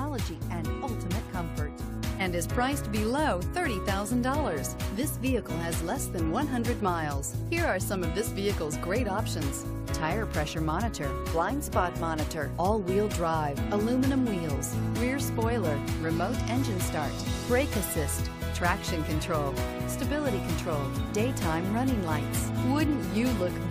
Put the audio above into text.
technology, and ultimate comfort and is priced below $30,000. This vehicle has less than 100 miles. Here are some of this vehicle's great options. Tire pressure monitor, blind spot monitor, all-wheel drive, aluminum wheels, rear spoiler, remote engine start, brake assist, traction control, stability control, daytime running lights. Wouldn't you look